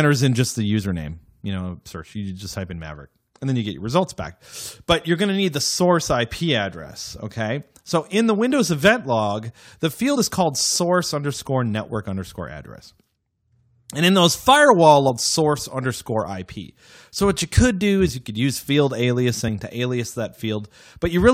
enters in just the username. You know, search. You just type in Maverick, and then you get your results back. But you're gonna need the source IP address. Okay, so in the Windows event log, the field is called source underscore network underscore address. And in those firewall called source underscore IP. So what you could do is you could use field aliasing to alias that field, but you really